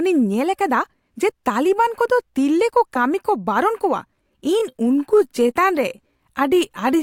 ᱧᱮᱞ ᱟᱠᱟᱫᱟ ᱡᱮ ᱛᱟᱹᱞᱤᱵᱟᱱ ᱠᱚᱫᱚ ᱛᱤᱨᱞᱟᱹ ᱠᱚ ᱠᱟᱹᱢᱤ ᱠᱚ ᱵᱟᱨᱚᱱ ᱠᱚᱣᱟ, ᱤᱧ ᱩᱱᱠᱩ ᱪᱮᱛᱟᱱ ᱨᱮ ᱟᱹᱰᱤ